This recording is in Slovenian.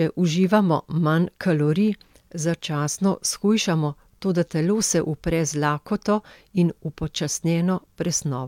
Če uživamo manj kalorij, začasno shujšamo, toda telo se upre z lakoto in upočasnjeno presnovo.